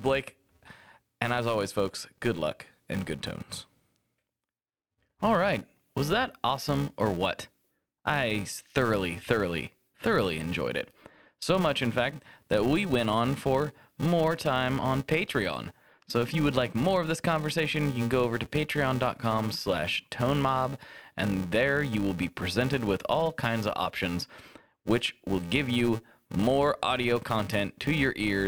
Blake. And as always, folks, good luck and good tones. All right. Was that awesome or what? I thoroughly, thoroughly, thoroughly enjoyed it. So much, in fact, that we went on for more time on Patreon. So if you would like more of this conversation, you can go over to patreon.com slash tonemob, and there you will be presented with all kinds of options, which will give you more audio content to your ears